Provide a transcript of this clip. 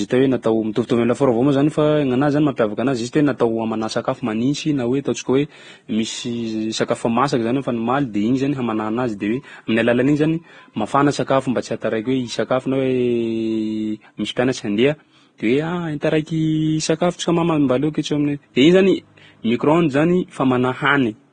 juste hoe natao mitovitovy am'lafaoro avao moa zany fa gny anazy zany mampiavaka anazy juste hoe natao hamanà sakafo manintsy na hoe ataontsika hoe misy sakafo fa masaky zany fa n'omaly de igny zany hamanà anazy de hoe amin'ny alalan'igny zany mafana sakafo mba tsy hahataraiky hoe hisakafo na hoe misy mpianatsy handeha de hoe: aaa taraiky sakafo tsika mama mba aleo ketreho amin'ny, de igny zany micro-onde zany famanà hany.